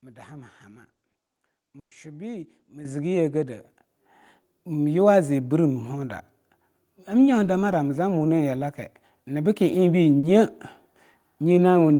mii daha mii hamma mii shubbi mii zig i yea geade yuwa zaa birrim haung da am nyaun damara mii zaami wunnen yaalaka nyina beaki bii eing be ayi na wundi nye, nyini